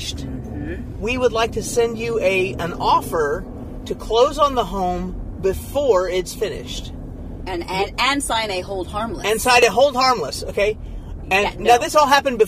Mm-hmm. We would like to send you a an offer to close on the home before it's finished, and and, and sign a hold harmless, and sign a hold harmless. Okay, and yeah, no. now this all happened